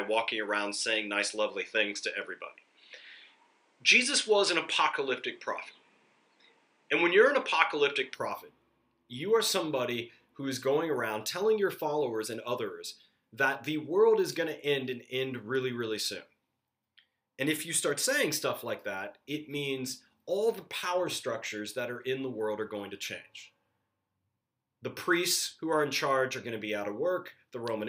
walking around saying nice, lovely things to everybody. Jesus was an apocalyptic prophet. And when you're an apocalyptic prophet, you are somebody who is going around telling your followers and others that the world is going to end and end really, really soon. And if you start saying stuff like that, it means all the power structures that are in the world are going to change. The priests who are in charge are going to be out of work. The Roman